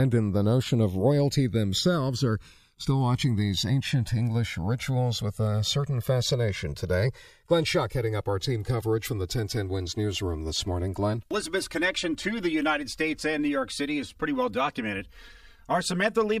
abandoned the notion of royalty themselves are Still watching these ancient English rituals with a certain fascination today. Glenn Schuck heading up our team coverage from the 1010 Wins newsroom this morning. Glenn. Elizabeth's connection to the United States and New York City is pretty well documented. Our Samantha Liebman